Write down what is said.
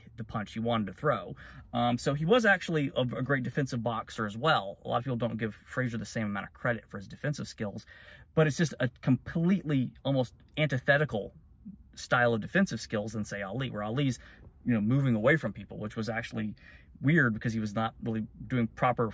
the punch he wanted to throw. Um, so he was actually a, a, great defensive boxer as well. A lot of people don't give Frazier the same amount of credit for his defensive skills, but it's just a completely almost antithetical style of defensive skills than say Ali, where Ali's you know, moving away from people, which was actually weird because he was not really doing proper